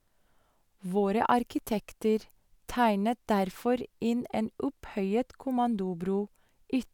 Våre arkitekter tegnet derfor inn en opphøyet "kommandobro"